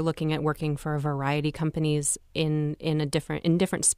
looking at working for a variety of companies in in a different in different